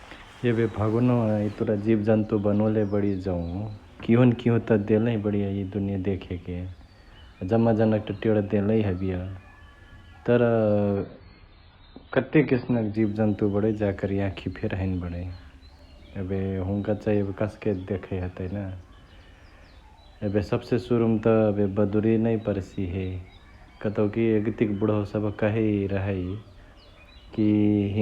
एबे भागवनवा यतुरा जिबजन्तु बनोले बडिअ जौं किहोनकिहोत देलहिंबडिअ ए दुनिया देखेके जामा के त टेंण देलहिंबडिअ तर कतेक यसनक जिबजन्तु बडै जाकर यांखी फेरी हैने बडै । एबे हुन्का चांही एबे कस्के देखै हतै ना । एबे सब्से सुरुमा त एबे बदुरिया नै पर्सिहे कतौकी यगती क बुढावा सभ कहई रहईकी